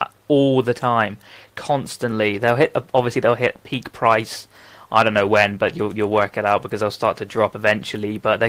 all the time, constantly. They'll hit obviously they'll hit peak price. I don't know when, but you'll you'll work it out because they'll start to drop eventually. But they're